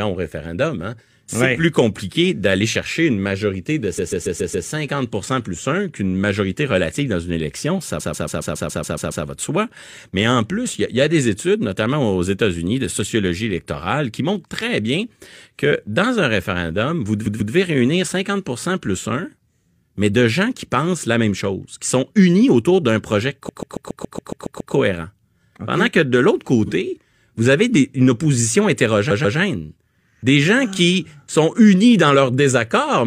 au référendum. Hein c'est plus compliqué d'aller chercher une majorité de 50 plus 1 qu'une majorité relative dans une élection, ça va de soi. Mais en plus, il y, a des études, notamment aux États-Unis, de sociologie électorale, qui montrent très bien que dans un référendum, vous devez réunir 50 plus 1, mais de gens qui pensent la même chose, qui sont unis autour d'un projet cohérent. Pendant que de l'autre côté, vous avez une opposition hétérogène. Des gens ah. qui sont unis dans leur désaccord,